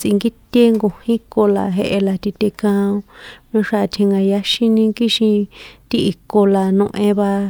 tsikꞌìte nkojìn ko la jehe la titekaon méxra̱ tjenka̱yáxini kixin ti iko la nohe va,